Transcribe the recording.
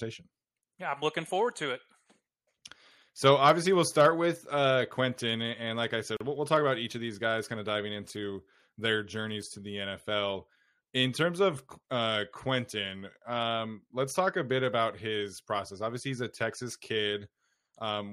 conversation. Yeah, I'm looking forward to it. So obviously, we'll start with uh, Quentin, and like I said, we'll, we'll, talk about each of these guys, kind of diving into their journeys to the NFL. In terms of uh, Quentin, um, let's talk a bit about his process. Obviously, he's a Texas kid. Um,